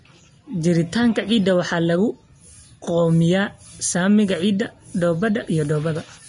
Jiritaanka ciidda waxaa lagu go'aamiyaa saamiga ciidda, dhoobada, iyo dhoobada.